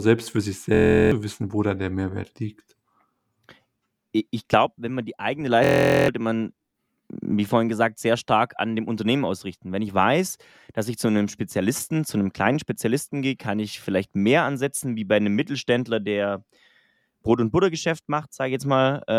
selbst für sich selbst zu wissen, wo dann der Mehrwert liegt? Ich glaube, wenn man die eigene Leistung, sollte man, wie vorhin gesagt, sehr stark an dem Unternehmen ausrichten. Wenn ich weiß, dass ich zu einem Spezialisten, zu einem kleinen Spezialisten gehe, kann ich vielleicht mehr ansetzen wie bei einem Mittelständler, der Brot- und Buttergeschäft macht, sage ich jetzt mal,